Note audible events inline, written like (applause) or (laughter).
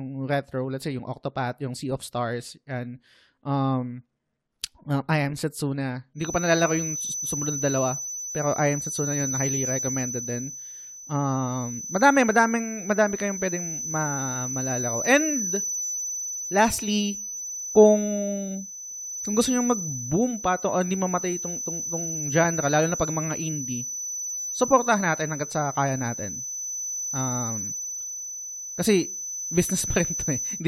retro, let's say yung Octopath, yung Sea of Stars and um uh, I am Setsuna. Hindi ko pa nalalaro yung sumunod na dalawa, pero I am Setsuna 'yon, highly recommended din. Um, madami, madaming madami kayong pwedeng ma- malalaro. And lastly, kung kung gusto niyo mag-boom pa to, hindi mamatay itong tong, tong genre lalo na pag mga indie supportahan natin hanggat sa kaya natin. Um, kasi business (laughs) pa rin to eh. Hindi